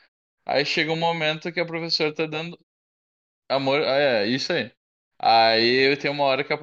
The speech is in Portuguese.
Aí chega um momento que a professora tá dando amor, ah, é, isso aí. Aí tem uma hora que a